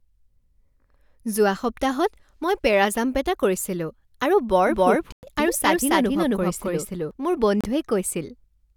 যোৱা সপ্তাহত মই পেৰাজাম্প এটা কৰিছিলোঁ আৰু বৰ ফূৰ্তি আৰু স্বাধীন অনুভৱ কৰিছিলো, মোৰ বন্ধুৱে কৈছিল